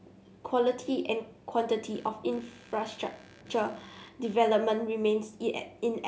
quality and quantity of infrastructure development remains